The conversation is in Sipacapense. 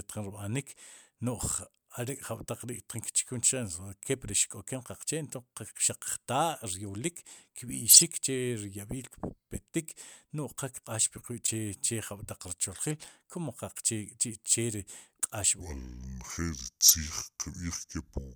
tjin kb'anik no'j arek'jab'taq ri' tjin kchkun chqe kepli ck'oken qaqchee ato xaq qtaa ryolik kb'i'xik che ri yab'iil tpetik nu'j qa kq'aax puq wi' che che jab'taq rcholjil kum qaqche k'chi che ri qáxb'al njeel ri tziij qb'iij kepli